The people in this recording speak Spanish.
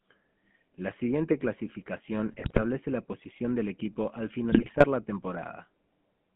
La siguiente clasificación establece la posición del equipo al finalizar la temporada.